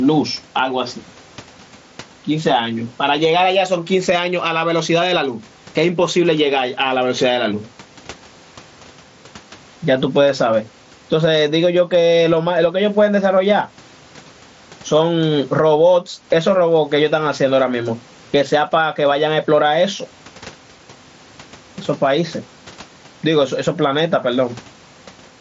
luz, algo así. quince años. Para llegar allá son 15 años a la velocidad de la luz, que es imposible llegar a la velocidad de la luz. Ya tú puedes saber. Entonces, digo yo que lo más, lo que ellos pueden desarrollar. Son robots, esos robots que ellos están haciendo ahora mismo, que sea para que vayan a explorar eso, esos países, digo, esos esos planetas, perdón.